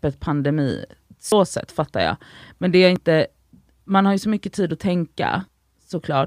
pandemi, så sätt fattar jag. Men det är inte, man har ju så mycket tid att tänka såklart,